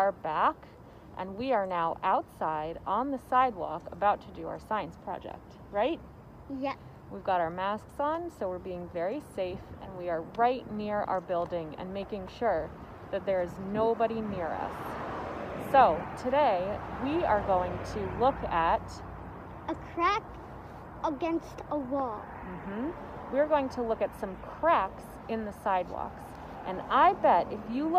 back and we are now outside on the sidewalk about to do our science project, right? Yeah. We've got our masks on, so we're being very safe and we are right near our building and making sure that there is nobody near us. So today we are going to look at a crack against a wall. Mm-hmm. We're going to look at some cracks in the sidewalks. And I bet if you look